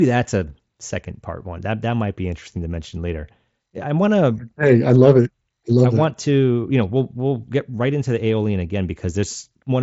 that's a second part one. That that might be interesting to mention later. I want to. Hey, I love it. I, love I want to. You know, we'll we'll get right into the Aeolian again because there's one